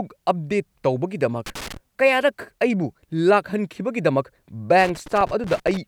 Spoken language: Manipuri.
ꯑꯞꯗꯦꯠ ꯇꯧꯕꯒꯤꯗꯃꯛ ꯀꯌꯥꯔꯛ ꯑꯩꯕꯨ ꯂꯥꯛꯍꯟꯈꯤꯕꯒꯤꯗꯃꯛ ꯕꯦꯡꯛ ꯁ꯭ꯇꯥꯐ ꯑꯗꯨꯗ ꯑꯩ